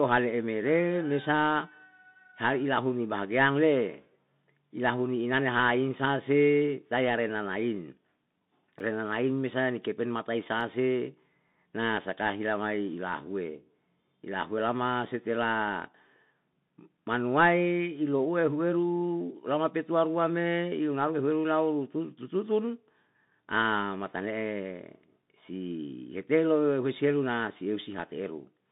yohale emere mesa hai ilahuni bahagiang le'e, ilahuni inane hain sa se, tayare nanain, re nanain me sae ni kepen matae isa se na saka hina mai ilahuwe, ilahuwe lama setelah manuwai ilohuwe huweru lama petua rua me iunahu ehuwe nau utun tu tutun, matane'e si hetelo huwesieru na si eu si hate eru